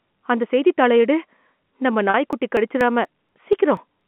அந்த செய்தித்தாள எடு, நம்ம நாய்க்குட்டி கடிச்சுராம, சீக்கிரம்.